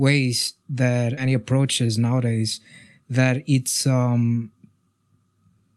ways that many approaches nowadays that it's um